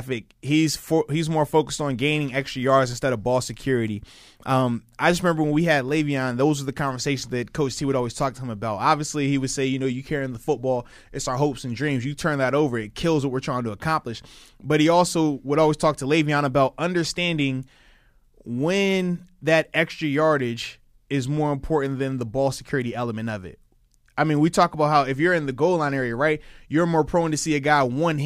traffic, he's for, he's more focused on gaining extra yards instead of ball security. Um, I just remember when we had Le'Veon, those were the conversations that Coach T would always talk to him about. Obviously, he would say, you know, you carrying the football, it's our hopes and dreams. You turn that over, it kills what we're trying to accomplish. But he also would always talk to Le'Veon about understanding when that extra yardage is more important than the ball security element of it. I mean, we talk about how if you're in the goal line area, right, you're more prone to see a guy one